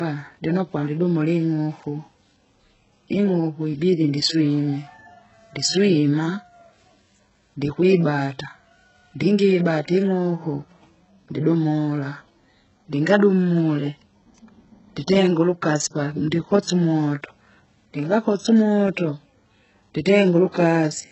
ndinokwa ndidumuli ing'uku, ing'uku ibi iji ndiswima, ndiswima, ndikwibata, ndingibata ing'uku ndidumula, ndingamule nditenga ulukasi paki ndikosya umoto. Ndingakosye umoto, nditenga ulukasi